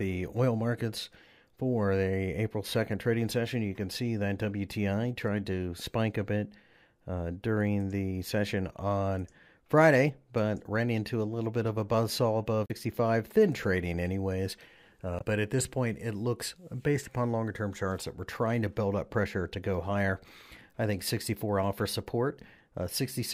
the oil markets for the April 2nd trading session. You can see that WTI tried to spike a bit uh, during the session on Friday, but ran into a little bit of a buzzsaw above 65, thin trading anyways. Uh, but at this point, it looks, based upon longer term charts, that we're trying to build up pressure to go higher. I think 64 offers support. Uh, 66,